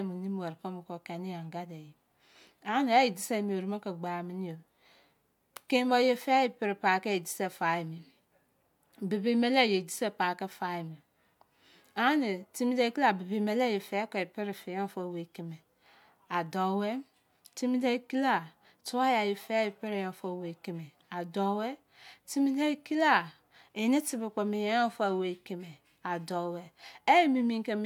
emo nemi weri kon mu kon keni yo angade ye. Ani, a ie dise emi yorubo ki gba mini yo. kimi bo eye fe e pri, e dise pa ke fa emi. Bibi embele eye, edise pa ke fa emi. Ani timi nw ke la, bibi embele eye fe e pri figha fa owei kini, a dou e. Timi de ke la, tua e aye fe̱ e prigha fa owei kimi. A dou e. Timi ne ke la, ini tibi kpo mien gha-fa owei kini. A dou e. E ememein ke